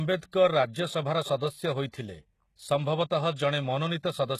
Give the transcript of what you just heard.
ଆମ୍ବେଦକର ରାଜ୍ୟସଭାର ସଦସ୍ୟ ହୋଇଥିଲେ, ସମ୍ଭବତଃ ଜଣେ ମନୋନୀତ ସଦସ୍ୟ